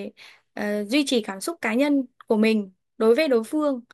ờ, duy trì cảm xúc cá nhân của mình đối với đối phương